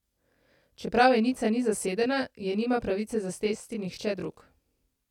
Čeprav enica ni zasedena, je nima pravice zasesti nihče drug.